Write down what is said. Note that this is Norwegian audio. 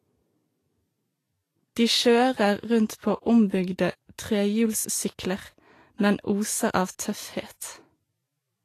De kjører rundt på ombygde trehjulssykler, men oser av tøffhet.